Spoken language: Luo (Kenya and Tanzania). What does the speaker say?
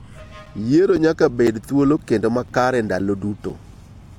Yiero nyaka bed thuolo kendo makare kinde duto.